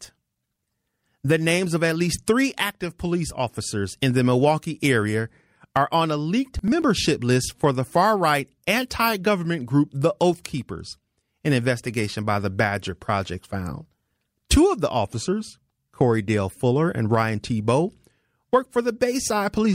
The names of at least three active police officers in the Milwaukee area are on a leaked membership list for the far right anti government group The Oath Keepers, an investigation by the Badger Project found. Two of the officers, Corey Dale Fuller and Ryan Tebow, worked for the Bayside Police